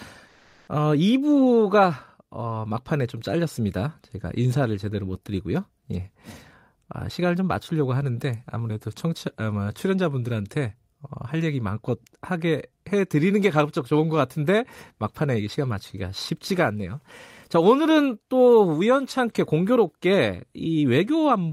어, 2부가 어, 막판에 좀 잘렸습니다. 제가 인사를 제대로 못 드리고요. 예. 아, 시간을 좀 맞추려고 하는데 아무래도 청취 아, 마 뭐 출연자분들한테 어, 할 얘기 많껏 하게 해 드리는 게 가급적 좋은 것 같은데 막판에 이게 시간 맞추기가 쉽지가 않네요. 자 오늘은 또 우연찮게 공교롭게 이 외교